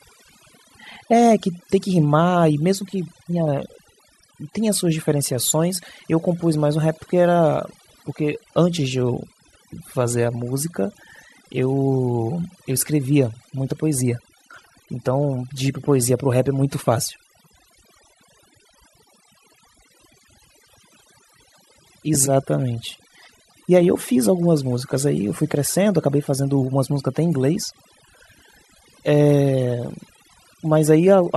É, que tem que rimar, e mesmo que tinha, tinha suas diferenciações, eu compus mais um rap porque era. Porque antes de eu fazer a música, eu, eu escrevia muita poesia. Então, de poesia pro rap é muito fácil. Exatamente. E aí eu fiz algumas músicas aí, eu fui crescendo, acabei fazendo umas músicas até em inglês. é, mas aí eu